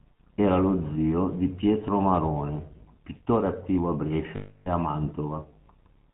Era lo zio di Pietro Marone, pittore attivo a Brescia a Mantova.